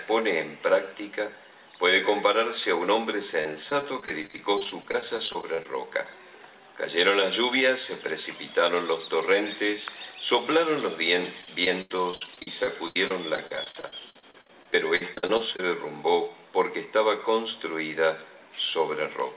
pone en práctica, puede compararse a un hombre sensato que edificó su casa sobre roca. Cayeron las lluvias, se precipitaron los torrentes, soplaron los vientos y sacudieron la casa pero ésta no se derrumbó porque estaba construida sobre roca.